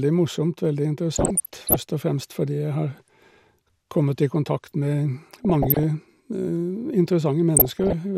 morsomt, veldig interessant, først og fremst fordi jeg har kommet i kontakt med mange interessante mennesker,